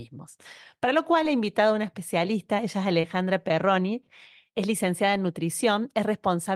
mismos. Para lo cual he invitado a una especialista, ella es Alejandra Perroni, es licenciada en nutrición, es responsable